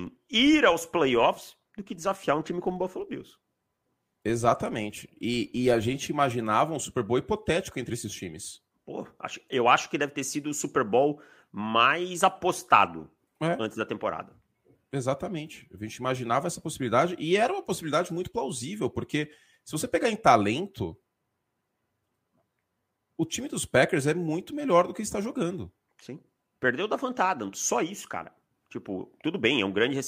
em ir aos playoffs do que desafiar um time como o Buffalo Bills. Exatamente. E, e a gente imaginava um Super Bowl hipotético entre esses times. Pô, acho, eu acho que deve ter sido o Super Bowl mais apostado é. antes da temporada. Exatamente. A gente imaginava essa possibilidade e era uma possibilidade muito plausível, porque se você pegar em talento, o time dos Packers é muito melhor do que está jogando. Sim. Perdeu da Vantada, só isso, cara. Tipo, tudo bem, é um grande